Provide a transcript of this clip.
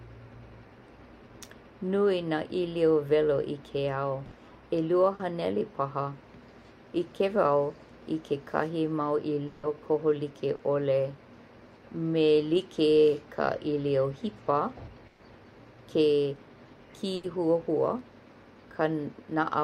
Nui nāʻīlio welo i ke ao, ʻelua haneli paha ʻIke wau i kekahi mau ʻīlio kohu likeʻole me like ka ʻīlio hipa, ke kīhuahua, ka